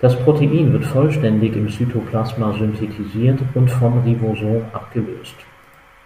Das Protein wird vollständig im Cytoplasma synthetisiert und vom Ribosom abgelöst.